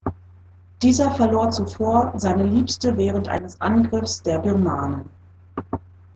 Dieser verlor zuvor seine Liebste während eines Angriffs der Birmanen.